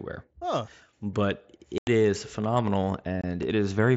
where. Huh. But it is phenomenal and it is very,